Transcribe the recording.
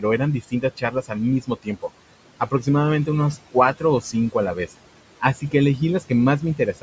pero eran distintas charlas al mismo tiempo, aproximadamente unos cuatro o cinco a la vez, así que elegí las que más me interesaron